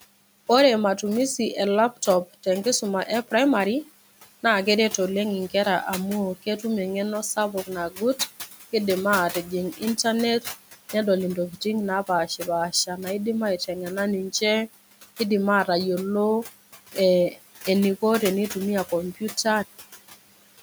Ore matumisi e laptop te enkisuma e primari naa keret oleng inkera amu ketum engeno sapuk nagut, kidim atijing internet nedol intokitin napashpasha naidim aitengena ninche ,nidim atayiolo ee eniko tenitumia komputa ,netum entoki naji